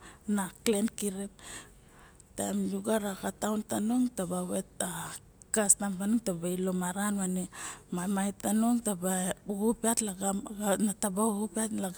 na klen kirip taem nu gara xataun tanung a kastam tamung taba ilo maran ma ne maimai taba xup